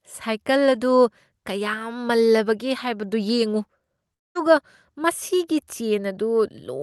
cycle ꯑꯗꯨ ꯀꯌꯥꯝ ꯃꯜꯂꯕꯒꯦ ꯍꯥꯏꯕꯗꯨ ꯌꯦꯡꯉꯨ ꯑꯗꯨꯒ ꯃꯁꯤꯒꯤ ꯆꯦꯟ ꯑꯗꯨ